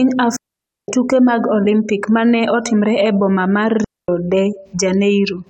tuke mag Olimpik ma ne otimre e boma ma de Janeiro